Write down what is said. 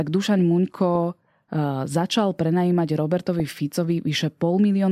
tak dušaň Muňko začal prenajímať Robertovi Ficovi vyše polmiliónový